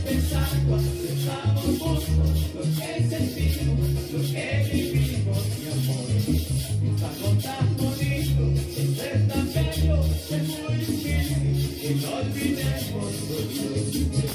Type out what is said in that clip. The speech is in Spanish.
pensar cuando estamos juntos lo que sentimos, lo que vivimos, mi amor. Es algo tan bonito, es ser tan bello, es muy difícil que no olvidemos lo que